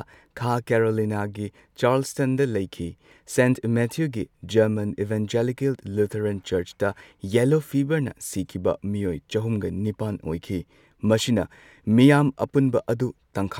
ꯈꯥ ꯀꯦꯔꯣꯂꯤꯅꯥꯒꯤ ꯆꯥꯔꯜꯁꯇꯟꯗ ꯂꯩꯈꯤ꯫ ꯁꯦꯟꯠ ꯃꯦꯊ꯭ꯌꯨꯒꯤ ꯖꯔꯃꯟ ꯏꯕꯥꯟꯖꯦꯂꯤꯀꯦꯜ ꯂꯨꯊꯔꯟ ꯆꯔꯆꯇ ꯌꯦꯂꯣ ꯐꯤꯕꯔꯅ ꯁꯤꯈꯤꯕ ꯃꯤꯑꯣꯏ ꯆꯍꯨꯝꯒ ꯅꯤꯄꯥꯟ ꯑꯣꯏꯈꯤ꯫ ꯃꯁꯤꯅ ꯃꯤꯌꯥꯝ ꯑꯄꯨꯟꯕ ꯑꯗꯨ ꯇꯪꯈꯥꯏꯗ